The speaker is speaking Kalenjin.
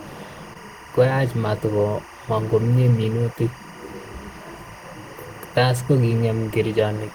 koyach motokomong' komie minutik kokingem kerichot